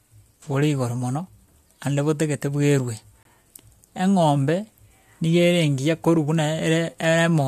bore igoro mono, naende botagete bwerwe. Eng'ombe, niga ere engiya korwa buna ere ere emori